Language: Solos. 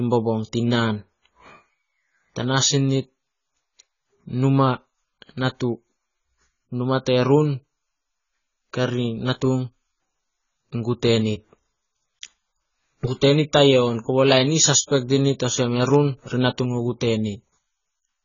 tin bobong, tin naan. Tana sin nit numa natu. Numa terun kari natung in gu tenit. Gu tenit tayia on, kobo lain i ih suspect di nit olsem erun di natung o gu tenit.